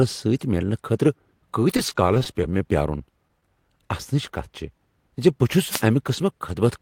سۭتۍ میلنہٕ خٲطرٕ کۭتِس کالس پیوٚو مےٚ پیٛارن! اسنچ کتھ چھےٚ ز بہٕ چھس امہ قٕسمہٕ خدمتہ